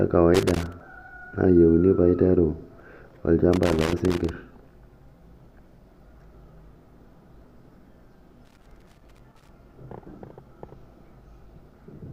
e kawaida nayieuni paiteru olchamba loo sinkirr?